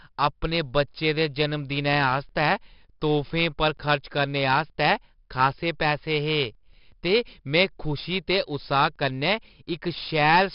अपने बच्चे दे जनमदिनै आस्तै तोह्फें पर खर्च करने आस्तै खासे पैसे है हे ते में खुशी ते उत्साह कन्नै इक शैल